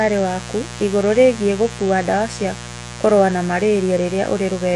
waku igũrũ rĩgiĩ gũkuua ndawa cia kũrũa na malaria rĩrĩa ũrĩ